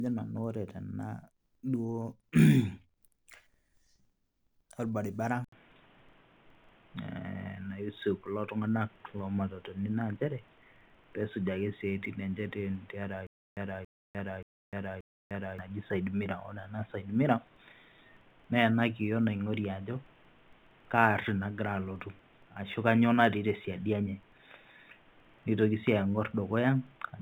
nanu oree tena duo orbaribara naihusu kulo tung'ana loomatatuni naa ncheere peesuj ake siatin enje tenkaraki naaji sidemirror ore ena sidemirror naa enaa kioo naing'orie ajoo kaa aari nagira alotu ashuu kanyioo naati tesiadi enye neitoki sii aing'orr dukuya